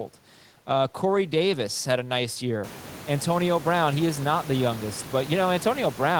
Uh, Corey Davis had a nice year. Antonio Brown, he is not the youngest, but you know Antonio Brown,